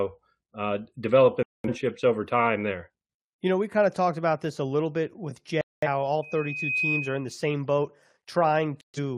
uh, developing friendships over time there. You know, we kind of talked about this a little bit with Jay, how all 32 teams are in the same boat trying to